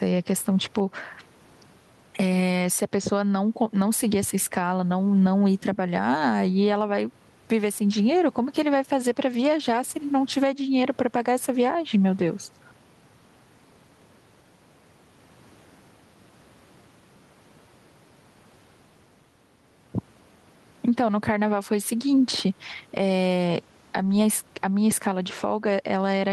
aí é questão, tipo, é, se a pessoa não, co- não seguir essa escala, não, não ir trabalhar, aí ela vai viver sem dinheiro? Como que ele vai fazer para viajar se ele não tiver dinheiro para pagar essa viagem, meu Deus? Então, no carnaval foi o seguinte, é, a minha, es- a minha escala de folga, ela era a